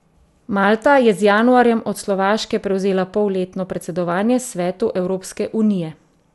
Malta je z januarjem od Slovaške prevzela polletno predsedovanje Svetu Evropske unije.